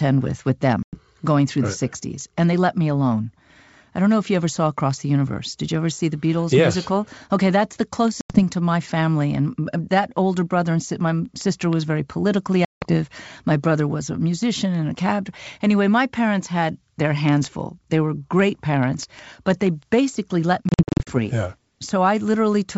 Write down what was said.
with with them going through right. the 60s, and they let me alone. I don't know if you ever saw Across the Universe. Did you ever see the Beatles yes. musical? Okay, that's the closest thing to my family. And uh, that older brother and si- my sister was very politically active. My brother was a musician and a cab. Anyway, my parents had their hands full. They were great parents, but they basically let me be free. Yeah. So I literally took